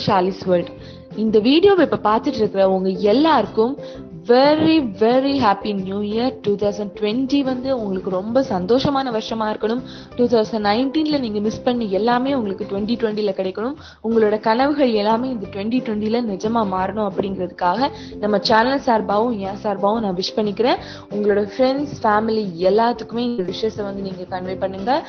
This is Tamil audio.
ஷாலிஸ் வேர்ல்ட் இந்த வீடியோவை இப்போ பார்த்துட்டு இருக்கிற உங்கள் எல்லாருக்கும் very very happy new year two thousand twenty வந்து உங்களுக்கு ரொம்ப சந்தோஷமான வருஷமாக இருக்கணும் டூ தௌசண்ட் நைன்டீனில் நீங்கள் மிஸ் பண்ணி எல்லாமே உங்களுக்கு டுவெண்ட்டி டுவெண்ட்டியில் கிடைக்கணும் உங்களோட கனவுகள் எல்லாமே இந்த டுவெண்ட்டி டுவெண்ட்டியில் நிஜமாக மாறணும் அப்படிங்கிறதுக்காக நம்ம சேனல் சார்பாகவும் என் சார்பாகவும் நான் விஷ் பண்ணிக்கிறேன் உங்களோட ஃப்ரெண்ட்ஸ் ஃபேமிலி எல்லாத்துக்குமே இந்த விஷயத்தை வந்து நீங்கள் கன்வே பண்ணுங்கள்